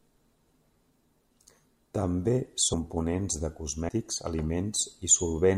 També són components de cosmètics, aliments, i solvents